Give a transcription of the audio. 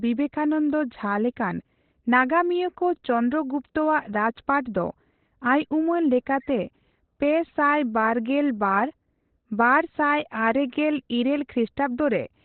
ᱵᱤᱵᱮᱠᱟᱱᱚᱱᱫᱚ ᱡᱷᱟ ᱞᱮᱠᱟᱱ ᱱᱟᱜᱟᱢᱤᱭᱟᱹᱠᱩ ᱪᱚᱱᱫᱨᱚ ᱜᱩᱯᱛᱚᱣᱟᱜ ᱨᱟᱡᱯᱟᱴᱷ ᱫᱚ ᱟᱭᱩᱢᱟᱹᱱ ᱞᱮᱠᱟᱛᱮ ᱯᱮᱥᱟᱭᱵᱟᱨᱜᱮᱞᱵᱟᱨᱼᱵᱟᱨᱥᱟᱭᱟᱨᱮᱜᱮᱞᱤᱨᱟᱹᱞ ᱠᱷᱨᱤᱥᱴᱟᱵᱫᱚ ᱨᱮ